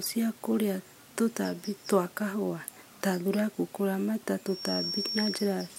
cia kũrĩa tũtambi twa kahũa ta thuraku kũramata tũtambi na njĩra